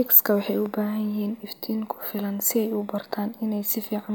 Chicks waxay u baahan yihiin iftiin ku filan si ay u bartaan inay si fiican